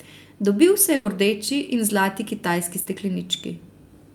Dobil se je v rdeči in zlati kitajski steklenički.